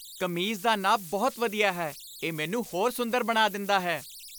ਕਮੀਜ਼ ਦਾ ਨਾਪ ਬਹੁਤ ਵਧੀਆ ਹੈ। ਇਹ ਮੈਨੂੰ ਹੋਰ ਸੁੰਦਰ ਬਣਾ ਦਿੰਦਾ ਹੈ।